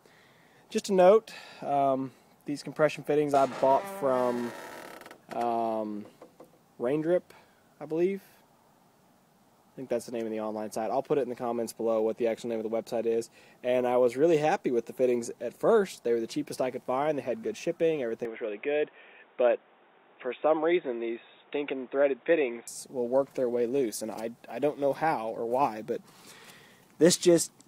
just a note, um, these compression fittings I bought from um, Raindrip, I believe. I think that's the name of the online site. I'll put it in the comments below what the actual name of the website is. And I was really happy with the fittings at first. They were the cheapest I could find. They had good shipping. Everything was really good. But for some reason, these stinking threaded fittings will work their way loose. And I, I don't know how or why, but this just,